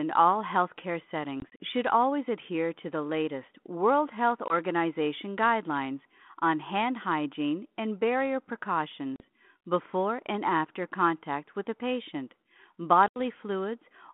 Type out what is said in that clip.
in all healthcare settings should always adhere to the latest World Health Organization guidelines on hand hygiene and barrier precautions before and after contact with a patient, bodily fluids,